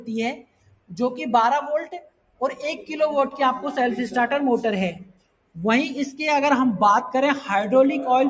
मिलती है जो कि 12 वोल्ट और 1 किलो वोट की आपको सेल्फ स्टार्टर मोटर है वहीं इसके अगर हम बात करें हाइड्रोलिक ऑयल